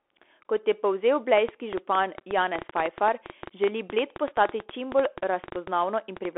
Kot je povzel blejski župan Janez Fajfar, želi Bled postati čim bolj razpoznavno in